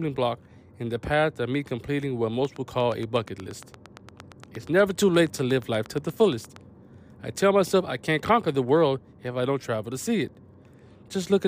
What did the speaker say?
block in the path of me completing what most would call a bucket list. It's never too late to live life to the fullest. I tell myself I can't conquer the world if I don't travel to see it. Just look